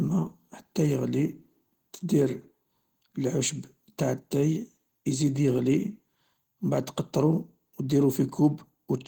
الماء حتى يغلي، تدير العشب انتاع التاي يزيد يغلي، امبعد تقطرو و تديرو في كوب و